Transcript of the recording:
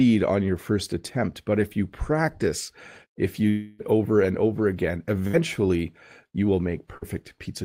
on your first attempt, but if you practice, if you over and over again, eventually you will make perfect pizza